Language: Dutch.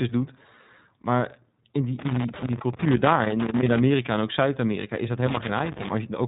dus doet. Maar in die, in die, in die cultuur daar, in Midden-Amerika en ook Zuid-Amerika, is dat helemaal geen item. Als je, ook,